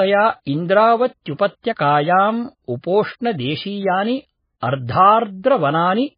इन्द्रावत्युपत्यकायाम् उपोष्णदेशीयानि अर्धार्द्रवनानि